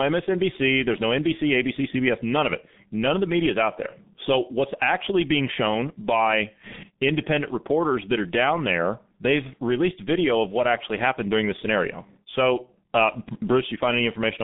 MSNBC. There's no NBC, ABC, CBS. None of it. None of the media is out there. So, what's actually being shown by independent reporters that are down there, they've released video of what actually happened during this scenario. So, uh, Bruce, you find any information